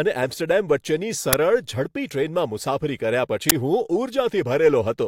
અને એમ્સ્ટર્ડમ વચ્ચેની સરળ, ઝડપી ટ્રેનમાં મુસાફરી કર્યા પછી હું ઊર્જાથી ભરેલો હતો.